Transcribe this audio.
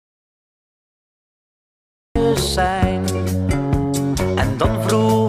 netjes zijn. En dan vroeg